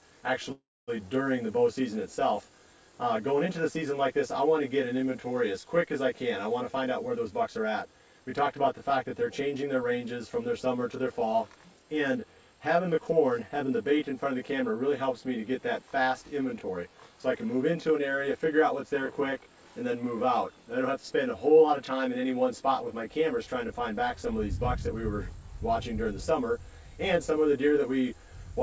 actually during the bow season itself. Uh, going into the season like this, I want to get an inventory as quick as I can. I want to find out where those bucks are at. We talked about the fact that they're changing their ranges from their summer to their fall, and having the corn, having the bait in front of the camera really helps me to get that fast inventory. So I can move into an area, figure out what's there quick, and then move out. And I don't have to spend a whole lot of time in any one spot with my cameras trying to find back some of these bucks that we were watching during the summer and some of the deer that we